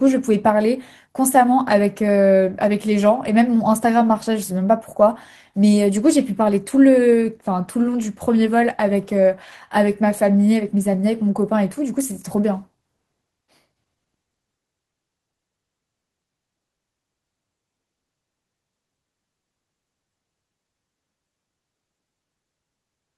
coup, je pouvais parler constamment avec, euh, avec les gens. Et même mon Instagram marchait, je sais même pas pourquoi. Mais euh, du coup, j'ai pu parler tout le, enfin, tout le long du premier vol avec, euh, avec ma famille, avec mes amis, avec mon copain et tout. Du coup, c'était trop bien.